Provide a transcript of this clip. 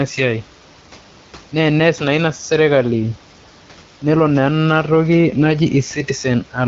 siai. Naa enes naa ina sirkali nelo naa ena toki naji eCitizen